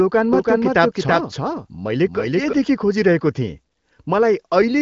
दोकानमा त्यो किताब छ? मैले कहिलेदेखि खोजिरहेको थिएँ। मलाई अहिल्यै